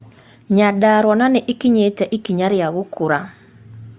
Nyandarua na ni͂ ikinyi͂te ikinya ri͂a gu͂ku͂ra.